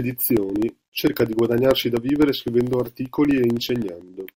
spedizioni, cerca di guadagnarsi da vivere scrivendo articoli e insegnando.